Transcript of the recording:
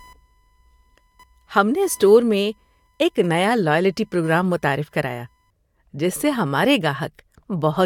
ہم نے اسٹور میں ایک نیا لائلٹی پروگرام متعارف کرایا جس سے ہمارے گاہک بہت